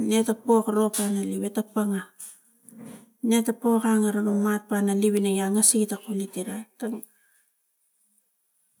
nia ta pok ro pana leu ita panga nia ta pok angaro ta mat pana leu angasik ita kulut ira